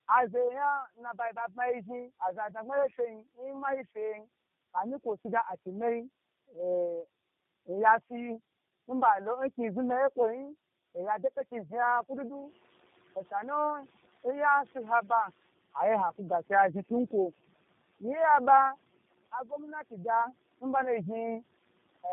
azeyeyan nna bayi ba bmayi zhni aza dna gbayi ye fiya nmayi ye yi kafia kwo si da a chimeyi e nyasuyi nbala nkni zni dna ye kwoyi oya dekadi vna kududu osanu ayan si haba hayi naku gai chiya zhni tukwo yi yaba a gomnati da oba banu zhni